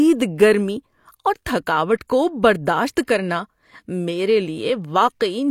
گرمی اور تھکاوٹ کو برداشت کرنا، میرے لیے واقعی